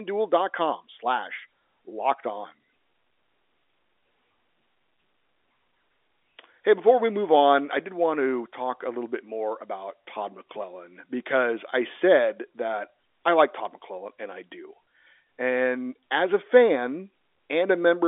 fanduel.com slash locked on. Hey, before we move on, I did want to talk a little bit more about Todd McLellan because I said that I like Todd McLellan and I do. And as a fan and a member